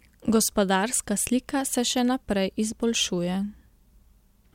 Gospodarska slika se še naprej izboljšuje.